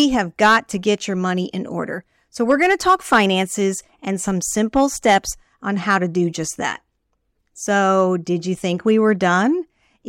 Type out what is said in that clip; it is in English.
have got to get your money in order. So we're going to talk finances and some simple steps on how to do just that. So, did you think we were done?